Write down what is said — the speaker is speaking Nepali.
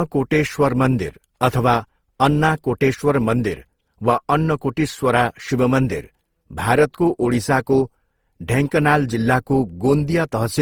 अन्नकोटेश्वर मन्दिर अथवा अन्नाकोटेश्वर मन्दिर वा अन्नकोटीश्वरा शिव मन्दिर भारतको ओडिसाको ढेङ्कनाल जिल्लाको गोन्दिया